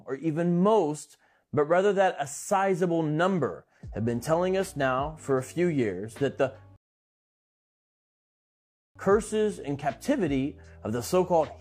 or even most, but rather that a sizable number have been telling us now for a few years that the curses and captivity of the so called